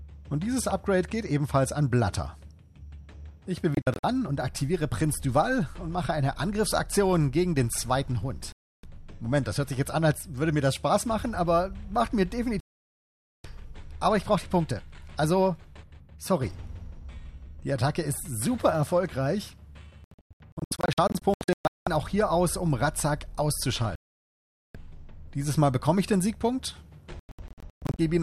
Und dieses Upgrade geht ebenfalls an Blatter. Ich bin wieder dran und aktiviere Prinz Duval und mache eine Angriffsaktion gegen den zweiten Hund. Moment, das hört sich jetzt an, als würde mir das Spaß machen, aber macht mir definitiv Aber ich brauche die Punkte. Also, sorry. Die Attacke ist super erfolgreich und zwei Schadenspunkte reichen auch hier aus, um Ratzak auszuschalten. Dieses Mal bekomme ich den Siegpunkt und gebe ihn